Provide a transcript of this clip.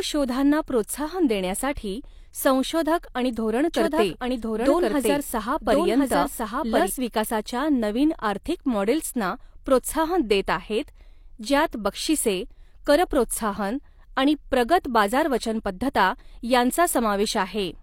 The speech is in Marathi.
शोधांना प्रोत्साहन देण्यासाठी, संशोधक आणि धोरणकर्ते दोन हजार सहा पर्यंत लस विकासाच्या नवीन आर्थिक मॉडेल्सना प्रोत्साहन देत आहेत, ज्यात बक्षिसे, कर प्रोत्साहन आणि प्रगत बाजार वचनबद्धता यांचा समावेश आहे.